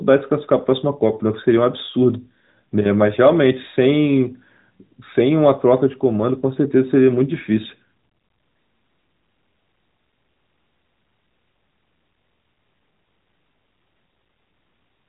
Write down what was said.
de se classificar para a próxima Copa, né? O que seria um absurdo, né? Mas realmente, sem, sem uma troca de comando, com certeza seria muito difícil.